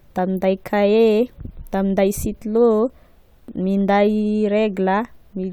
da minday kahie da minday sitilô minday regla,